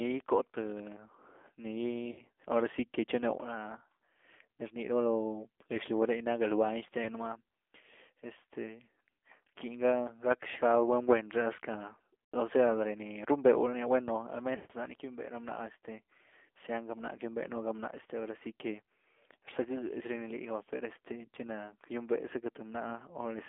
ni gicko th ni, ahora zy ni chinew, gulá ni rni raba lo gaxliw re ni ná gal bany xtenu’a este rquiny gá gack xgab guen guen rh esque o sea de ni runbeu la ni’ah bueno al menos náre de ni ckarunbé ra bna’ah este zian ga bná ckayuné nuu ga bná este ahora zy que rzagëzy rani liga va per este tchi na ckayn bé zacka th bná orales,